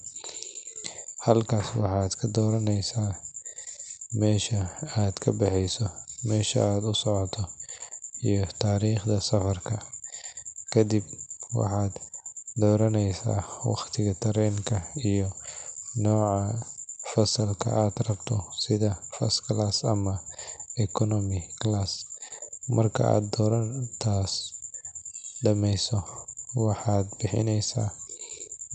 waxaad doraneysa meesha aad kanaxeyso, meesha aad usocoto, waqtiga tareenka, nooca aad rabto, waaxd bixineysa